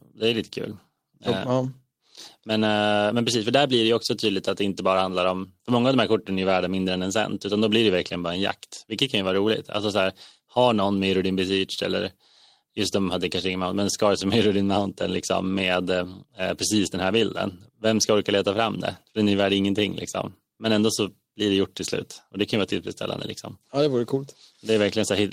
det är lite kul. Ja. Eh, men, eh, men precis, för där blir det ju också tydligt att det inte bara handlar om, för många av de här korten är ju värda mindre än en cent, utan då blir det verkligen bara en jakt, vilket kan ju vara roligt. Alltså så här, har någon din Besieged eller just de hade kanske ingen mount, men Scars och din Mountain liksom med eh, precis den här bilden. Vem ska orka leta fram det? Den är ju värd ingenting liksom. Men ändå så blir det gjort till slut. Och det kan vara tillfredsställande. Liksom. Ja, det vore coolt. Det är verkligen så här,